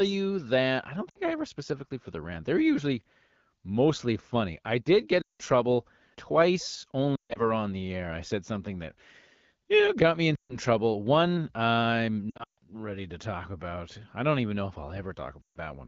you that I don't think I ever specifically for the rant. They're usually mostly funny. I did get trouble twice, only ever on the air. I said something that you know, got me in trouble. One I'm not ready to talk about. I don't even know if I'll ever talk about that one